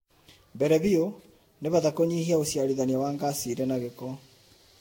Mbere biũ, nĩ bata kũnyihia ũciarithania wa ngaci irĩ na gĩko.